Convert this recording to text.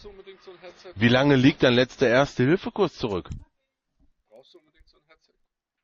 Wie lang liegt dein letzter Erste-Hilfe-Kurs zurück?